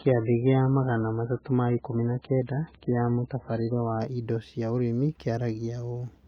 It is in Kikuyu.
Kĩambi gĩa magana matatũ ma ikũmi na kenda kĩa mũtabarĩre wa indo cia ũrĩmi kĩaragia ũũ: